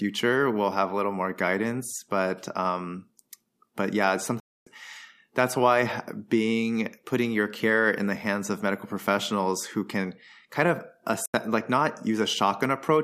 future we'll have a little more guidance but um but yeah sometimes that's why being putting your care in the hands of medical professionals who can kind of assess, like not use a shotgun approach